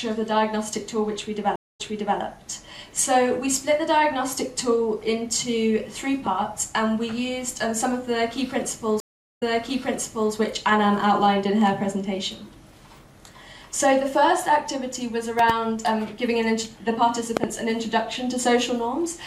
of the diagnostic tool which we developed. So we split the diagnostic tool into three parts and we used um, some of the key principles which Anam outlined in her presentation. So the first activity was around um, giving the participants an introduction to social norms